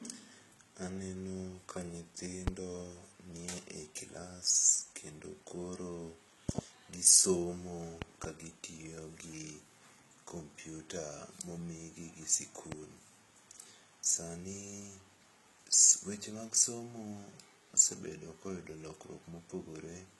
Aneno ka nyithindo nie klas kendo koro gisomo ka gitiyo gi kompyuta momigi gi sikul. Sani weche mag somo osebedo koyudo lokruok mopogore